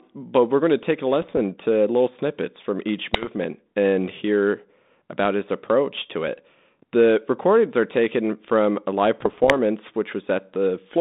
but we're going to take a lesson to little snippets from each movement and hear about his approach to it. The recordings are taken from a live performance, which was at the